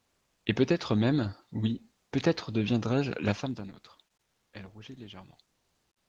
Et peut-être même … oui, peut-être deviendrai-je la femme d'un autre.» Elle rougit légèrement.